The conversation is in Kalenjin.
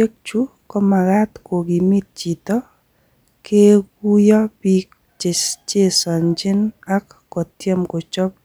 chu komagat kong'omit chito koguyo Bik chechesonjin ok kotyem kochop